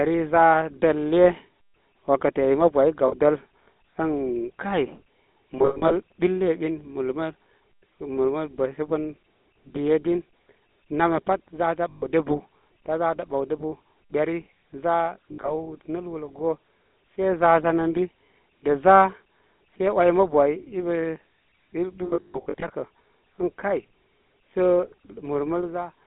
beri za dəl le wakati ai mabu ai i gaw dəl ən kay murməl bile bin murmə murməl bəsebən dū ye dūn namya pat za da də bu da za da baw də bu beri za gaw niplusl wul lə go sai azan ənbi za sai wai mabu ai i bə i bə tewkə tyakə' ən kay, sə murməl za